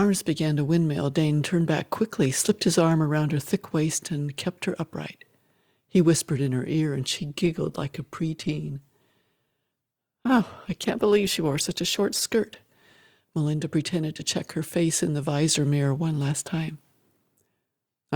arms began to windmill. Dane turned back quickly, slipped his arm around her thick waist, and kept her upright. He whispered in her ear, and she giggled like a preteen. Oh, I can't believe she wore such a short skirt. Melinda pretended to check her face in the visor mirror one last time.